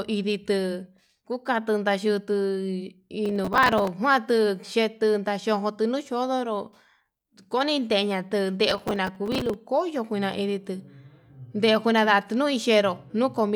hí ndituu kukatu ndayutu hi inovaru kuantu xhetuu ndaxhikotu nuu yo'o, ndororo kuni teyatuu ndenguna kuu viluu koiyo kuena idituu nde kuna ndatuu no'í xheruu no